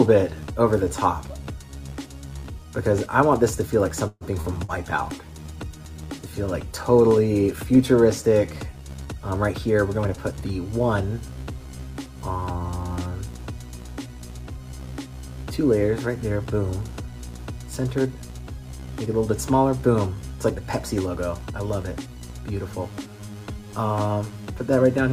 bit over the top because I want this to feel like something from Wipeout. To feel like totally futuristic. Um, right here, we're going to put the one on two layers right there, boom. Centered, Make it a little bit smaller, boom. It's like the Pepsi logo. I love it. Beautiful. Um, put that right down